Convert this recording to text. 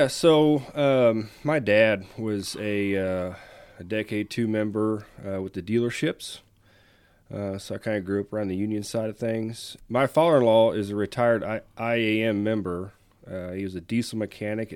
so um, my dad was a, uh, a decade two member uh, with the dealerships. Uh, so I kind of grew up around the union side of things. My father-in-law is a retired I- IAM member. Uh, he was a diesel mechanic at